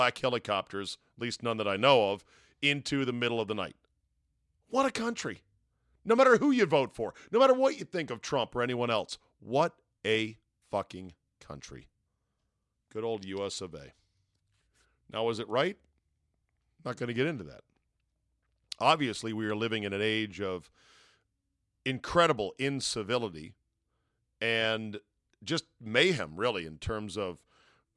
black helicopters, at least none that I know of, into the middle of the night. What a country. No matter who you vote for, no matter what you think of Trump or anyone else. What a fucking country. Good old US of A. Now, is it right? Not going to get into that. Obviously, we are living in an age of incredible incivility and just mayhem, really, in terms of